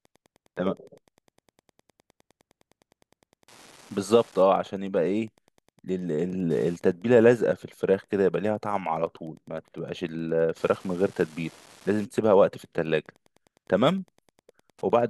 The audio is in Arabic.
تمام بالظبط اه عشان يبقى ايه لل- ال- التتبيلة لازقة في الفراخ كده يبقى ليها طعم على طول ما تبقاش الفراخ من غير تتبيلة لازم تسيبها وقت في التلاجة تمام وبعد